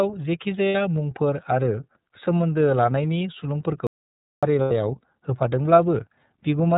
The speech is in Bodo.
जेखिजाया मुंफोर आरो सोमोन्दो लानायनि सुलुंफोरखौ फारिलाइआव होफादोंब्लाबो बिगुमानि